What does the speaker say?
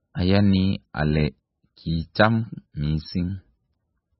ayani ale kiicham mising'